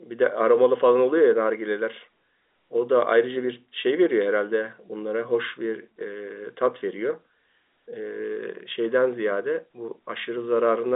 bir de aromalı falan oluyor ya nargileler. O da ayrıca bir şey veriyor herhalde. Bunlara hoş bir e, tat veriyor. Ee, şeyden ziyade bu aşırı zararından